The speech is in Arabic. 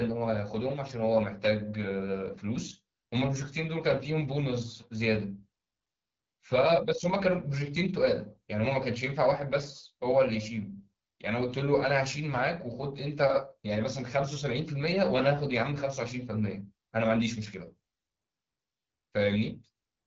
ان هو هياخدهم عشان هو محتاج آه، فلوس هما البروجكتين دول كان فيهم بونص زياده فبس هما كانوا بروجكتين تقال يعني هو ما كانش ينفع واحد بس هو اللي يشيله يعني انا قلت له انا هشيل معاك وخد انت يعني مثلا 75% وانا هاخد يا عم 25% انا ما عنديش مشكله فاهمني